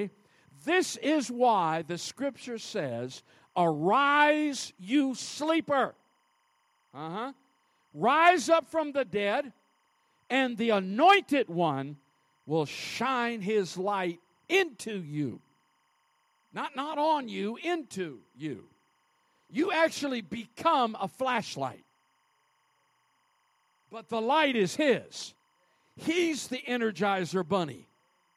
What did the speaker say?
this is why the scripture says, Arise, you sleeper. Uh huh. Rise up from the dead, and the anointed one will shine his light into you. Not, not on you, into you. You actually become a flashlight. But the light is his. He's the energizer bunny.